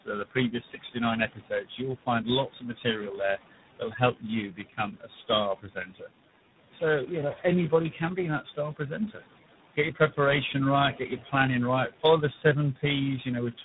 uh, the previous 69 episodes, you'll find lots of material there that'll help you become a star presenter. So, you know, anybody can be that star presenter get your preparation right, get your planning right, follow the seven P's. You know, we've